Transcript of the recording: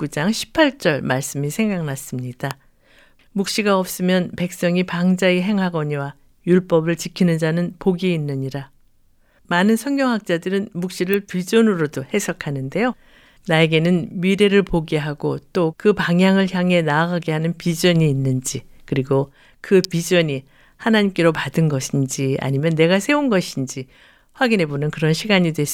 18절 말씀이 생각났습니다. 묵시가 없으면 백성이 방자히 행하거니와 율법을 지키는 자는 복이 있느니라. 많은 성경학자들은 묵시를 비전으로도 해석하는데요. 나에게는 미래를 보게 하고 또 그 방향을 향해 나아가게 하는 비전이 있는지, 그리고 그 비전이 하나님께로 받은 것인지 아니면 내가 세운 것인지 확인해 보는 그런 시간이